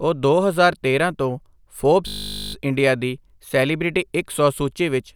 ਉਹ ਦੋ ਹਜ਼ਾਰ ਤੇਰਾਂ ਤੋਂ ਫੋਰਬਸ ਇੰਡੀਆ ਦੀ ਸੈਲੀਬ੍ਰਿਟੀ ਇੱਕ ਸੌ ਸੂਚੀ ਵਿੱਚ